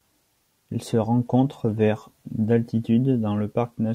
Elle se rencontre vers d'altitude dans le parc